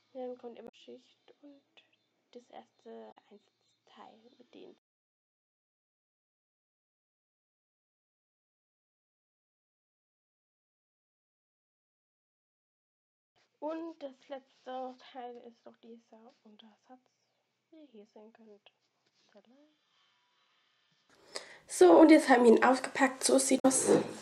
Dann kommt immer Kartonschicht und das erste Einsatzteil mit denen. Und das letzte Teil ist noch dieser Untersatz, wie ihr hier sehen könnt. So, und jetzt haben wir ihn ausgepackt. So sieht aus.